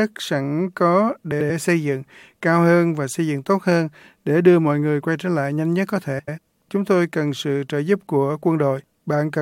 đất sẵn có để xây dựng cao hơn và xây dựng tốt hơn để đưa mọi người quay trở lại nhanh nhất có thể. Chúng tôi cần sự trợ giúp của quân đội. Bạn